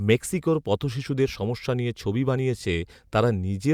মেক্সিকোর পথশিশুদের সমস্যা নিয়ে ছবি বানিয়েছে তারা নিজেরাই